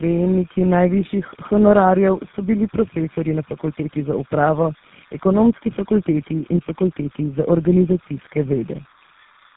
prejemniki najvišjih honorarjev so bili profesorji na fakulteti za upravo, ekonomski fakulteti in fakulteti za organizacijske vede.